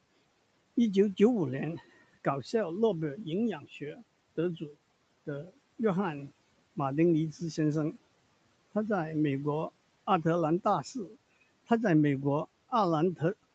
一九九五年搞笑诺贝尔营养学得主的约翰马丁尼兹先生，他在美国亚特兰大市，他在美国亚兰特，